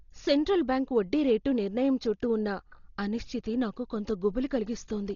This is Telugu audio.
సెంట్రల్ బ్యాంక్ వడ్డీ రేటు నిర్ణయం చుట్టూ ఉన్న అనిశ్చితి నాకు కొంత గుబులు కలిగిస్తోంది.